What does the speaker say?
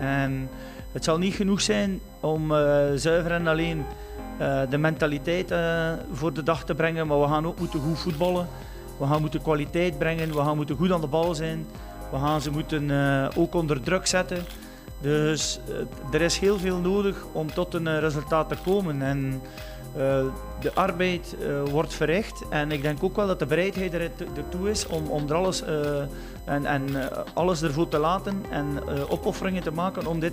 En het zal niet genoeg zijn om zuiver en alleen eh, de mentaliteit eh, voor de dag te brengen. Maar we gaan ook moeten goed voetballen. We gaan moeten kwaliteit brengen. We gaan moeten goed aan de bal zijn. We gaan ze moeten eh, ook onder druk zetten. Dus er is heel veel nodig om tot een resultaat te komen. En de arbeid wordt verricht en ik denk ook wel dat de bereidheid er, ertoe is om, om er alles, en, en, alles ervoor te laten en opofferingen te maken om dit